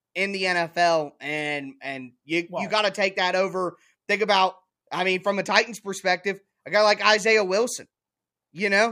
in the NFL, and and you you got to take that over. Think about, I mean, from a Titans perspective, a guy like Isaiah Wilson, you know,